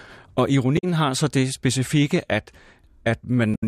Og ironien har så det specifikke, at at man, når ironi,